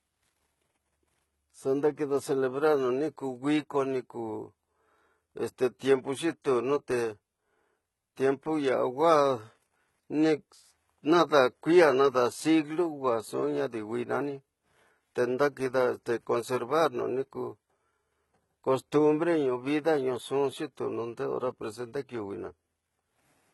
xanda kida selebrar nu niku wiko niku este tempu xitunu te tiempo ya, yoo ndida kuya nda siglo waa, nxu nadanu iman te ndakidanu conserva nuini ku kost bre nu, vida nu nxu xi tunu nde ora presente kiwi na